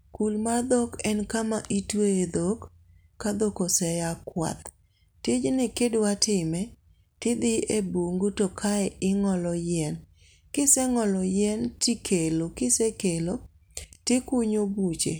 kul mar dhok en kama itweye dhok ka dhok oseya kwath, tijni ka idwatime ti idhi e mbugu to kae ing'olo yien, kiseng'olo yien to ikelo, kisekelo tikunyo buche,